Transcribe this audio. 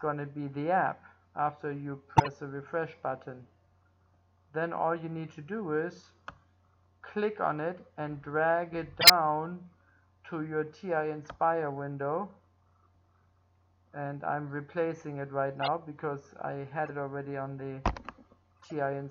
going to be the app after you press the refresh button then all you need to do is click on it and drag it down to your TI-Nspire window and I'm replacing it right now because I had it already on the